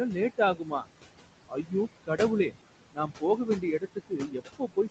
Late ஆகுமா? ஐயோ, கடவுளே! நான் போக வேண்டிய இடத்துக்கு எப்ப போய் சேரப்